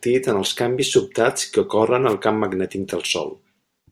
en els canvis sobtats que ocorren al camp magnètic del Sol.